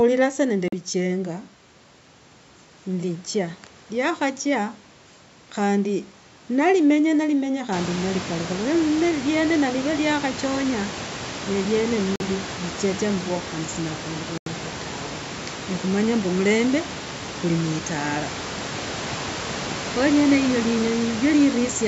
khulilase nende vichenga ni licha. Lya khacha nelimenya nalimenya khandi nalikalukha. Lakinin neli lyene live lyakhachonya ne liene licha cha mbwa, khandi nasina khulelekho tawe. Nakhumanga mbu mulembe kuli mwitala. Kho lienelo linyanyi nilyo lirisianga